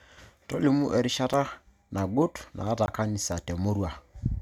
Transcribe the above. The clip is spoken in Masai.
Tolimu erishata nagut naata kanisa temurua